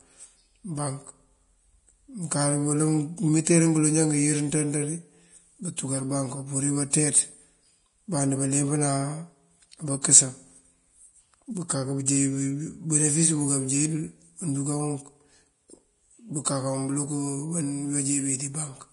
Bank, ngëmitira ngëloŋ ajá ngayër nţari nţari buntúkar bank pur banţeeţ bandí baleempëna abënkësan benefice bukal bëjej dul ngandukaŋ ngunk bunkakar pëlunk wi bajeeji unk dí bank.